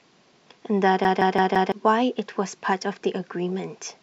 and that why IT was part of the agreement